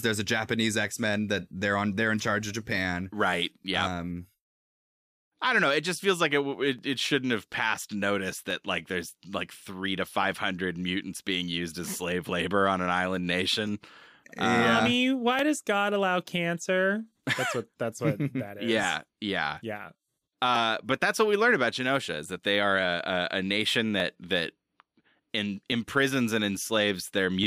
there's a japanese x-men that they're on they're in charge of japan right yeah um, i don't know it just feels like it, it, it shouldn't have passed notice that like there's like three to five hundred mutants being used as slave labor on an island nation yeah. why does god allow cancer that's what that's what that is yeah yeah yeah uh, but that's what we learn about Genosha is that they are a, a, a nation that that in, imprisons and enslaves their